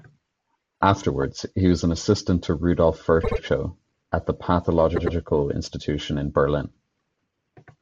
Afterwards, he was an assistant to Rudolf Virchow at the Pathological Institute in Berlin.